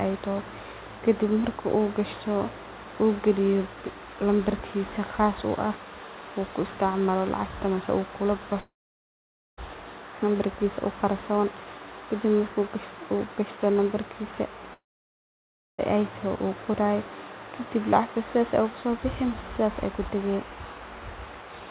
ay taaho kadib marki u ay gashto u giliyo number kiisa qaas uu aah uu ku isticmalo lacgta mise u kulabaxo number kiisa u gaarsoon, kadib maarki u gashto number kiisa ay taaho u qorayo kadib lacagta saas ay kusobixi mise saas ay kutage.